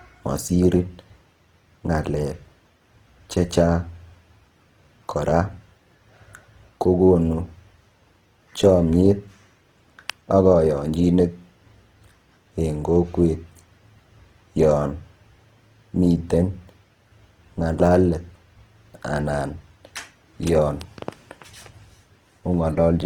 masirin ng'alek che chang kora ko konu chomiet ak koyonchinet eng kokwet yon miten ngalalet anan yon ong'ololchinige